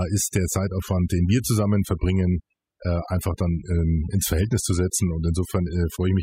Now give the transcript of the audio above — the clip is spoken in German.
ist der Zeitaufwand, den wir zusammen verbringen, äh, einfach dann ähm, ins Verhältnis zu setzen. Und insofern äh, freue ich mich